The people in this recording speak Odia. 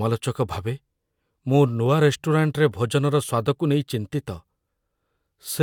ସମାଲୋଚକ ଭାବେ, ମୁଁ ନୂଆ ରେଷ୍ଟୁରାଣ୍ଟରେ ଭୋଜନର ସ୍ୱାଦକୁ ନେଇ ଚିନ୍ତିତ।